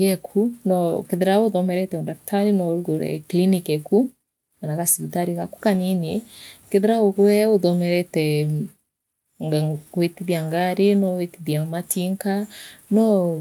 eeku noo kethira uthomerete udaktari nourugure clinic eka kana gasibitari gaaku kaanini kethirwa ujugwe uthomerete mbe guitithia ngari noowitithie matinka noo